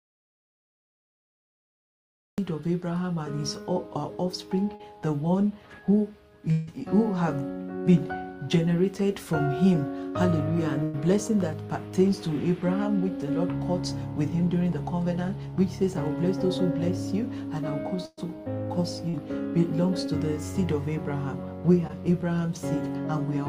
seed of Abraham and his uh, offspring, the one who is who have been generated from him. Hallelujah. And the blessing that pertains to Abraham, which the Lord cut with him during the covenant, which says, I will bless those who bless you, and I will curse those who curse you, belongs to the seed of Abraham. We are Abraham's seed, and we are